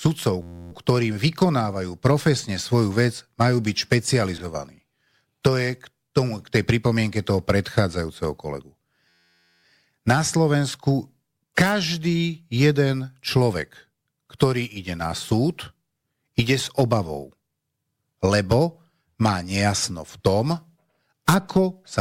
sudcov, ktorí vykonávajú profesne svoju vec, majú byť špecializovaní. To je k, tomu, k tej pripomienke toho predchádzajúceho kolegu. Na Slovensku každý jeden človek, ktorý ide na súd, ide s obavou, lebo má nejasno v tom, ako sa